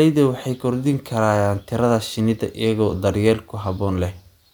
waxay kordhin karaan tirada shinnida iyagoo daryeel ku habboon leh.